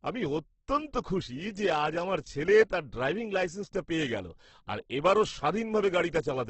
আমি অত্যন্ত খুশি যে আজ আমার ছেলে তার ড্রাইভিং লাইসেন্সটা পেয়ে গেল আর এবার ও স্বাধীনভাবে গাড়িটা চালাতে